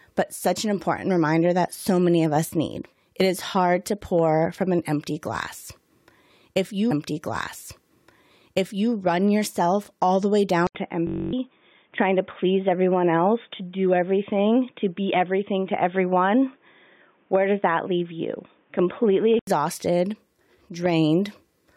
but such an important reminder that so many of us need. It is hard to pour from an empty glass. If you run yourself all the way down to empty, trying to please everyone else, to do everything, to be everything to everyone, where does that leave you? Completely exhausted, drained,